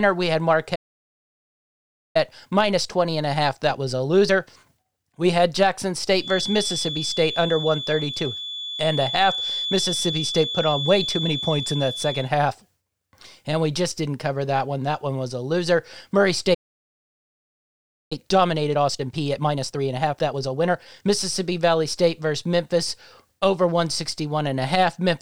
We had Marquette minus 20 and a half. That was a loser. We had Jackson State versus Mississippi State under 132 and a half. Mississippi State put on way too many points in that second half and we just didn't cover that one. That one was a loser. Murray State dominated Austin Peay at minus three and a half. That was a winner. Mississippi Valley State versus Memphis over 161 and a half. Memphis